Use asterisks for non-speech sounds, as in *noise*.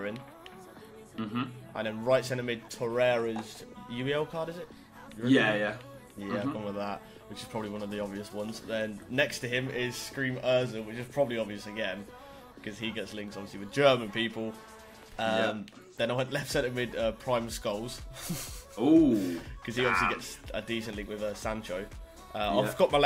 Mhm. And then right centre mid, Torreira's UEL card, is it? Yeah. Yeah. Yeah. Mm -hmm. I've gone mm-hmm. with that which is probably one of the obvious ones. Then next to him is Scream Özil, which is probably obvious again, because he gets links obviously with German people. Um, yep. Then I went left centre mid uh, Prime Scholes. *laughs* Ooh. Because he obviously ah. gets a decent link with uh, Sancho. Uh, yep. I've got my